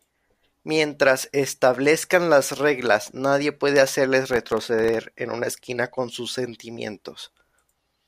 Mientras establezcan las reglas, nadie puede hacerles retroceder en una esquina con sus sentimientos.